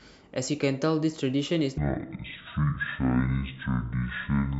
as you can tell this tradition is not A strict Chinese tradition